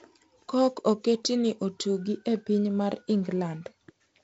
Cork oketi ni otugi ne piny mar England